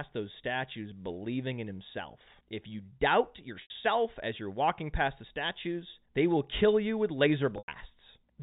those statues believing in himself. If you doubt yourself as you're walking past the statues, they will kill you with laser blasts